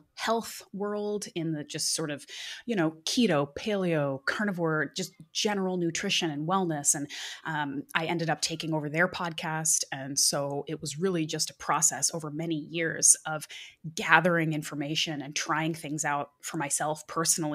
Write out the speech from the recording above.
health world in the just sort of you know keto paleo carnivore just general nutrition and wellness and um, i ended up taking over their podcast and so it was really just a process over many years of gathering information and trying things out for myself personally